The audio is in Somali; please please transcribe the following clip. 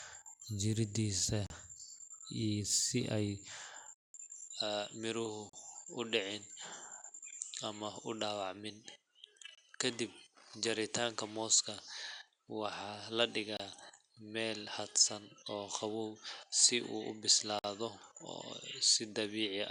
jiridas oo iyo si mirihu u dhicin ama u dhabac min, kadib jarintaka moska waxa ladhiga Mel hadsan oo qaboob si u ubislaado oo si dabici